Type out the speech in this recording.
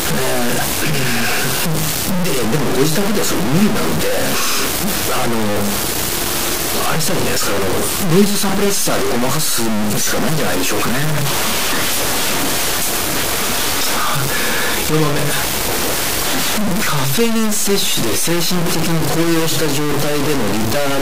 えーででもご自宅ではそれ無理なのであのあれしたらいいんじゃないですかあのノイズサプレッサーでごまかすしかないんじゃないでしょうかね4番目カフェイン摂取で精神的に高揚した状態でのギター